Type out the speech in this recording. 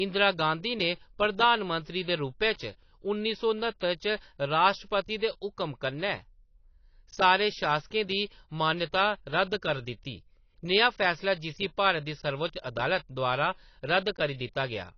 इंदिरा गांधी ने, प्रधान मंत्री दे रूपै च, उन्नी सौ न्हत्तर च राश्ट्रपति दे हुकम कन्नै सारे शासकें दी मानता रद्द कर दित्ती, नेहा फैसला जिस्सी भारत दी सर्वोच्च अदालत द्वारा रद्द करी दित्ता गेआ।